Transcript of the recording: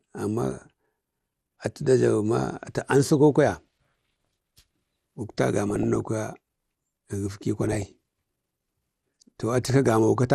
amma Na atu da jlawuma atuansaka kwaya, gəkta gaman ənno kwaya gəkfi, kwan ai to ataka gamanahi